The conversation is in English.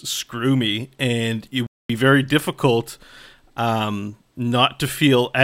screw me and it be very difficult um not to feel